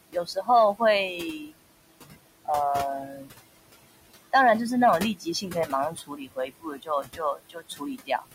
有时候会，呃，当然就是那种立即性可以马上处理回复就就就处理掉。